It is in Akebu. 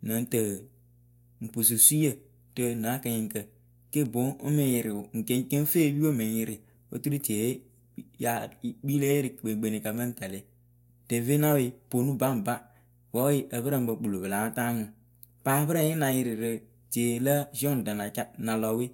nɨŋ tɨɨ ŋ pu susuyǝ rɨ na kɨnyɩŋkǝ ke boŋ ŋ mɨ yɩrɩ o ŋwɨ ceŋceŋ ŋ fɨ epipǝ we mɨ ŋ yɩrɩ oturu tieye ya kpii lée yee rɨ kɨkpekpenikǝ mɨŋ tɛlɩ dopena we ponu baŋba wǝ́ we ǝpɨrǝŋpǝ kpɨlo pɨ láa taa ŋwɨ paa pɨrǝŋye na yɩrɩ rɨ tie la ziɔŋrǝ na ca na lɔ we